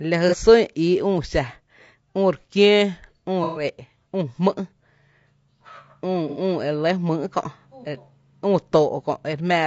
La jy sún ii üü xa: üü re kiöö, üü rree’, üü jmý’, üü e re lɇ jmýý’ kö’, üü too’ kö’, e re jmⱥⱥ